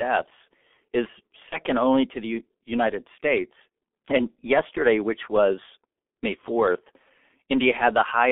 deaths, is second only to the United States. And yesterday, which was May 4th, India had the highest